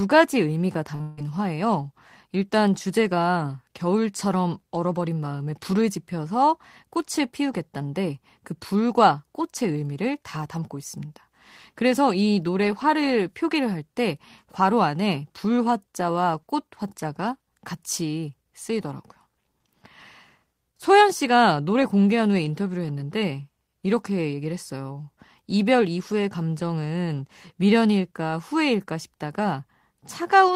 가지 의미가 담긴 화예요. 일단 주제가 겨울처럼 얼어버린 마음에 불을 지펴서 꽃을 피우겠단데 그 불과 꽃의 의미를 다 담고 있습니다. 그래서 이 노래 화를 표기를 할 때 괄호 안에 불 화자와 꽃 화자가 같이 쓰이더라고요. 소연 씨가 노래 공개한 후에 인터뷰를 했는데 이렇게 얘기를 했어요. 이별 이후의 감정은 미련일까 후회일까 싶다가 차가운